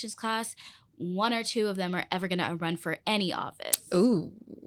class one or two of them are ever going to run for any office ooh